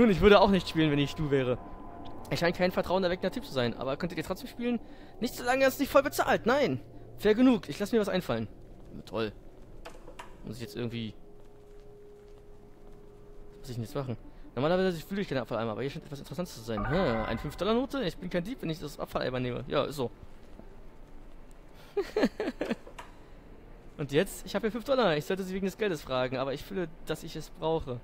Nun, ich würde auch nicht spielen, wenn ich du wäre. Er scheint kein vertrauenerweckender Typ zu sein, aber könntet ihr trotzdem spielen? Nicht so lange, er es nicht voll bezahlt, nein. Fair genug. Ich lasse mir was einfallen. toll. Muss ich jetzt irgendwie... Was muss ich denn jetzt machen? Normalerweise fühle ich keinen Abfalleimer, aber hier scheint etwas Interessantes zu sein. Ha, ein 5-Dollar-Note? Ich bin kein Dieb, wenn ich das Abfalleimer nehme. Ja, ist so. Und jetzt? Ich habe hier 5 Dollar. Ich sollte sie wegen des Geldes fragen, aber ich fühle, dass ich es brauche.